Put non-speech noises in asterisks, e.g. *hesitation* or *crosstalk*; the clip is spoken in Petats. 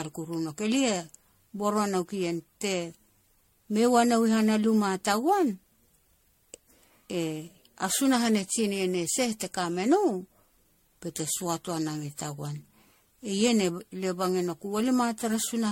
kuru nouk. Elia bor ua nouk ien te mei ua nou i han a luma tagoan, *hesitation* a Sunahan e tsine e ne seh te ka me no, bete soat wanam i tagoan. Ien, elia bang e nouk u walima tara Sunahan,